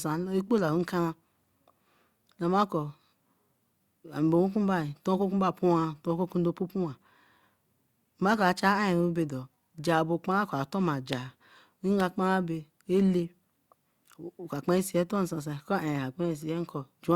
ekpo dorunkara oo, lama kor ame bey wekunba oo, ntonn puan, nton wokun do pupuran mai ka cha bey do oka kparan ko atonaja. Nga kparan bey ele oka kparan seer oto. nsan sey, kor ka kparan seer, nko